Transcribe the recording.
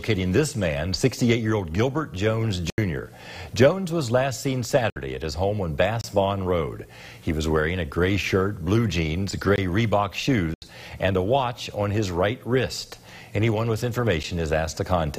locating this man, 68-year-old Gilbert Jones Jr. Jones was last seen Saturday at his home on Boss Vaughn Road. He was wearing a gray shirt, blue jeans, gray Reebok shoes, and a watch on his right wrist. Anyone with information is asked to contact